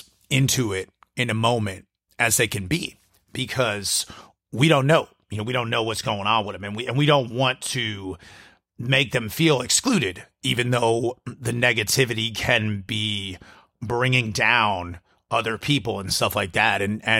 into it in a moment as they can be because we don't know. You know, we don't know what's going on with them, and we and we don't want to make them feel excluded, even though the negativity can be bringing down other people and stuff like that. And